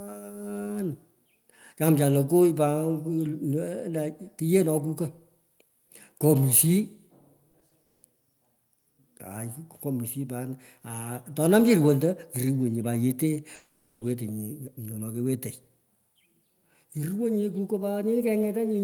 kyamcha lokoy pat lo ye oo kukaa, keomisiyi, aai, kukwomisiyi par aa, ato nam chi ruwonto, kurowoi nye pat yetee. wetenyi wolo kewetei. Iruwonyi nye kuko pat, nyini kengetanyi